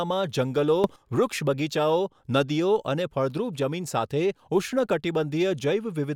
જંગલો, વૃક્ષબગીચાઓ, નદીઓ અને ફળદ્રુપ જમીન સાથે ઉષ્ણકટિબંધીય જૈવવિવિધતા